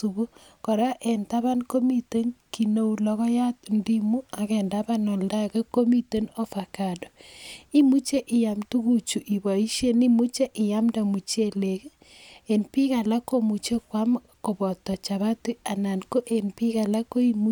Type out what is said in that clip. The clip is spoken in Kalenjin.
supuu, koraa en taban komiten kiit neuu logoyat ak en taban oldo agee komiten ovacado, imuche iaam tuguk chu iboisien imuche iamde muchelek en biik alak komuche kwaam koboto chabati anan ko en biik alak koimuche